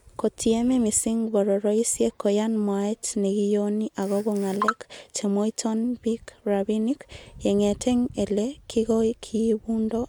kotieme missing bororiosiek koyan mwaet nekiyoni agobo ngalek chemwoitoen bik rabinik, yengeten ele kikokiibundo